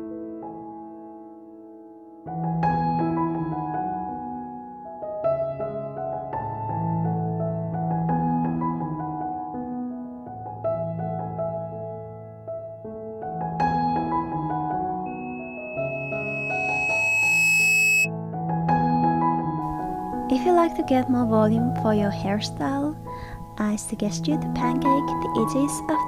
If you like to get more volume for your hairstyle, I suggest you to pancake the edges of